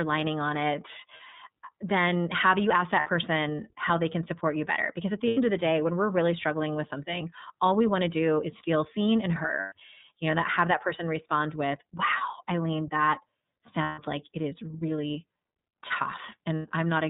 lining on it, then have you ask that person how they can support you better? Because at the end of the day, when we're really struggling with something, all we want to do is feel seen and heard you know that have that person respond with wow aileen that sounds like it is really tough. And I'm not